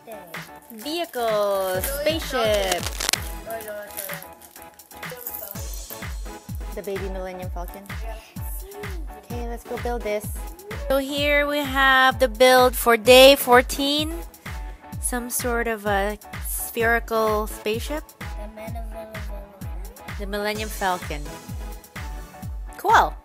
vehicle, spaceship. The baby Millennium Falcon. Okay, let's go build this. So here we have the build for day 14. Some sort of a spherical spaceship. The, Millennium Falcon. The Millennium Falcon. Cool.